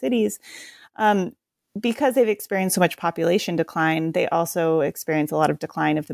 cities, um, because they've experienced so much population decline, they also experience a lot of decline of the